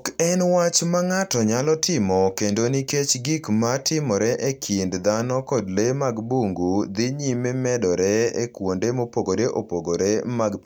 en wach ma ng’ato nyalo timo kende nikech gik ma timore e kind dhano kod le mag bungu dhi nyime medore e kuonde mopogore opogore mag